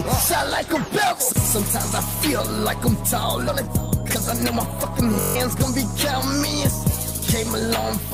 shot like a belt. Sometimes I feel like I'm tall building. Cause I know my fucking hands gonna be counting millions. Came a long